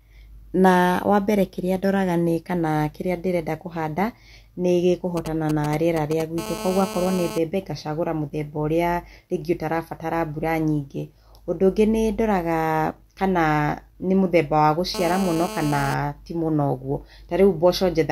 naa wambere kĩrĩa ndoraga nĩ kana kĩrĩa ndĩrenda kũhanda, nĩgĩkũhotana na rĩera rĩa gwitũ, kuoguo akorwo nĩ mbembe, ngacagũra mũthemba ũrĩa rĩngĩ ũtarabatara mbura nyingĩ. Ũndũ ũngĩ nĩndoraga kana nĩ mũthemba wa gũciara mũno kana ti mũno ũguo. Tarĩu mboco njethaga